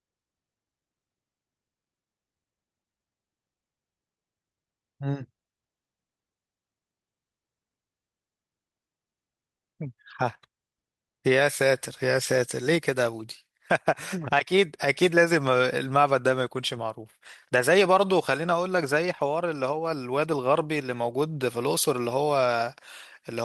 مم. يا ساتر يا ساتر ليه كده يا بودي اكيد اكيد لازم المعبد ده ما يكونش معروف ده زي برضه خليني اقول لك زي حوار اللي هو الواد الغربي اللي موجود في الاقصر اللي هو اللي